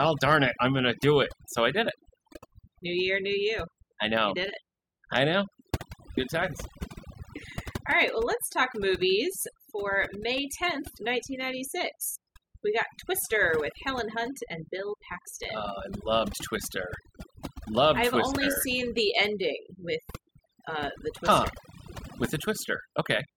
"God darn it, I'm gonna do it!" So I did it. New year, new you. I know. You did it. I know. Good times. All right, well, let's talk movies for May 10th, 1996. We got Twister with Helen Hunt and Bill Paxton. Oh, I loved Twister. Love I've Twister. only seen the ending with uh, the Twister. Huh. With the Twister. Okay.